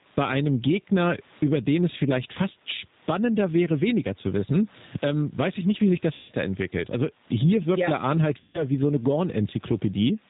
bei einem Gegner, über den es vielleicht fast spannender wäre, weniger zu wissen, ähm, weiß ich nicht, wie sich das weiterentwickelt. Also hier wirkt ja. Laan halt wie so eine Gorn-Enzyklopädie.